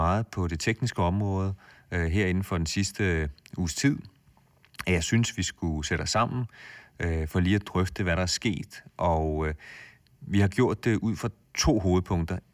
meget på det tekniske område øh, her inden for den sidste øh, uges tid, at jeg synes, vi skulle sætte os sammen øh, for lige at drøfte, hvad der er sket. Og øh, vi har gjort det ud fra to hovedpunkter.